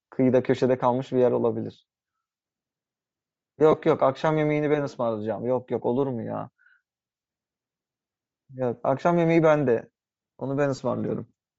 kıyıda köşede kalmış bir yer olabilir. Yok yok akşam yemeğini ben ısmarlayacağım. Yok yok olur mu ya? Ya, akşam yemeği bende. Onu ben ısmarlıyorum.